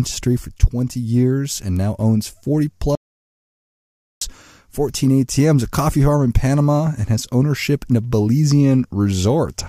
dentistry for 20 years and now owns 40 plus 14 ATMs, a coffee farm in Panama, and has ownership in a Belizean resort.